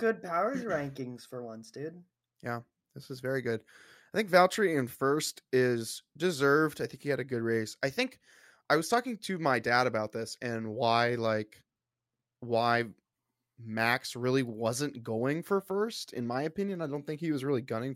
good powers rankings for once, dude. Yeah, this is very good. I think Valtteri in first is deserved. I think he had a good race. I think I was talking to my dad about this and why, like, why Max really wasn't going for first, in my opinion. I don't think he was really gunning